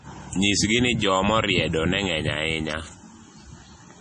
nyisgi ni jomoriedo ne ng'eny ahinya